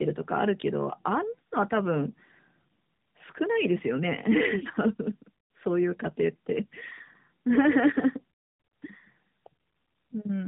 るとかあるけど、あんなのは多分少ないですよね。多分そういう家庭って。うん。